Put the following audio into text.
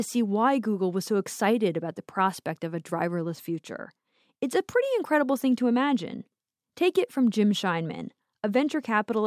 see why Google was so excited about the prospect of a driverless future. It's a pretty incredible thing to imagine. Take it from Jim Scheinman, a venture capitalist